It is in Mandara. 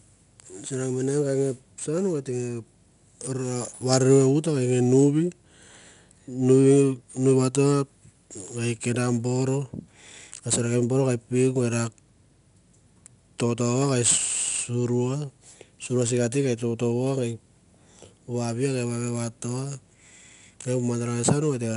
Sim ra mane gai nge saun gai teng ra variu i ut, gai nga nuvi. nuvi vatoa gai keda mi boro, gai sunia sikati gai tovotovo vavia. gai vavia vato ok bu madara saun gai te